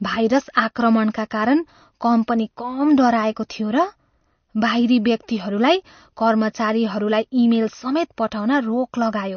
Virus आक्रमणका कारण company कम डराएको थियो र! बाहिरी व्यक्तिहरूलाई कर्मचारीहरूलाई इमेल समेत पठाउन रोक लगायो।